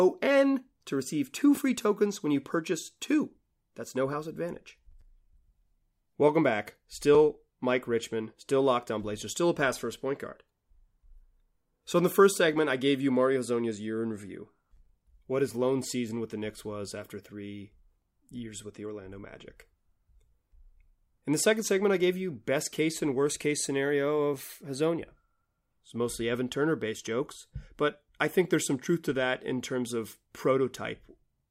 O N to receive two free tokens when you purchase two. That's No House Advantage. Welcome back. Still Mike Richman, still locked on Blazers, still a pass first point guard. So in the first segment, I gave you Mario Hezonja's year in review, what his lone season with the Knicks was after three years with the Orlando Magic. In the second segment, I gave you best case and worst case scenario of Hezonja. It's mostly Evan Turner based jokes, but I think there's some truth to that in terms of prototype